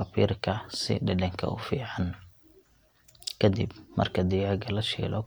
paprika si dhadhanka u fiican. Kadib marka digaaga la shiilo,